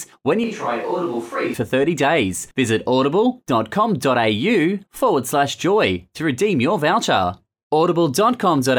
when you try Audible free for 30 days. Visit audible.com.au forward slash joy to redeem your voucher. audible.com.au